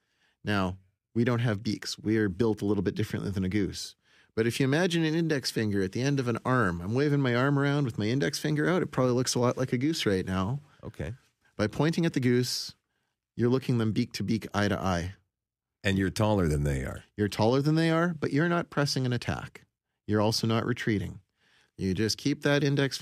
Now, we don't have beaks. We are built a little bit differently than a goose. But if you imagine an index finger at the end of an arm, I'm waving my arm around with my index finger out. It probably looks a lot like a goose right now. Okay. By pointing at the goose, you're looking them beak to beak, eye to eye. And you're taller than they are. You're taller than they are, but you're not pressing an attack. You're also not retreating. You just keep that index